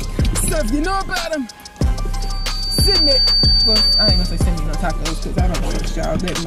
So if you know about them, send me. Well, I ain't gonna say send me no tacos because I don't watch y'all that